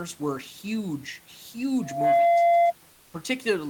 were huge, huge movies, particularly